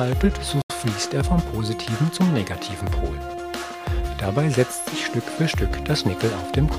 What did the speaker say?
angeschaltet, so fließt er vom positiven zum negativen Pol. Dabei setzt sich Stück für Stück das Nickel auf dem